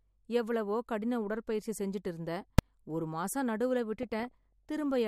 எவ்ளவோ கடின உடற்பயிற்சி செஞ்சுட்டு இருந்தேன், ஒரு மாசம் நடுவுல விட்டுட்டேன், திரும்ப